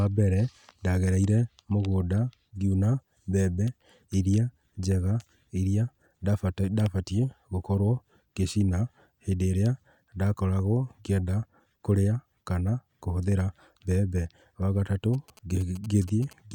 Wa mbere, ndagereire mũgũnda, ngiuna mbembe irĩa njega, irĩa ndabatie gũkorwo ngĩcina hĩndĩ ĩrĩa, ndakoragwo ngĩenda kũrĩa kana kũhũthĩra mbembe. Wa gatatũ, ngĩthiĩ